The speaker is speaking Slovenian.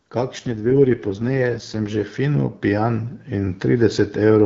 Kakšni dve uri pozneje sem že fino pijan in trideset evrov